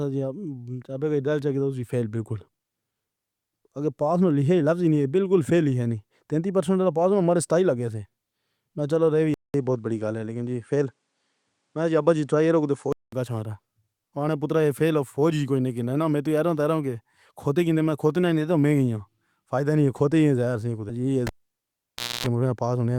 آ گیا، اب چاہے گا تو بھی فیل بالکل اگر پاس میں لکھے لفظ نہیں ہیں۔ بالکل فیل نہیں تو دوتین پرسنٹ والا پاس ہونا میرے سدائے لگے تھے۔ میں چلو رہی ہے اچھی بہت بڑی گلیاں لیکن جی فیل۔ میں جب بھی ٹائر کو فوجی کا چھ آنٹا پُتر فیل، فوجی کوئی نہیں جانتے۔ میں تو آ رہا ہوں کہ خود ہی کھوتے نہیں تو میں کیا فائدہ نہیں کھوتے یہ سب سے پہلے۔ جی ہے پاس ہونے